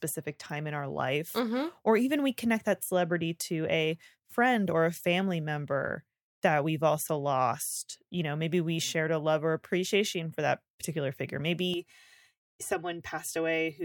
specific time in our life, mm-hmm. or even we connect that celebrity to a friend or a family member that we've also lost. You know, maybe we mm-hmm. shared a love or appreciation for that particular figure. Maybe someone passed away who